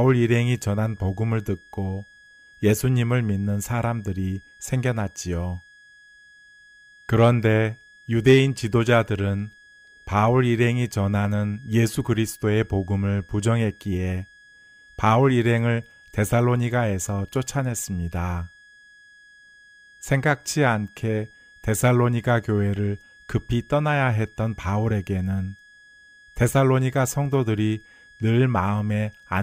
바울 일행이 전한 복음을 듣고 예수님을 믿는 사람들이 생겨났지요. 그런데 유대인 지도자들은 바울 일행이 전하는 예수 그리스도의 복음을 부정했기에 바울 일행을 데살로니가에서 쫓아냈습니다. 생각치 않게 데살로니가 교회를 급히 떠나야 했던 바울에게는 데살로니가 성도들이 늘 마음에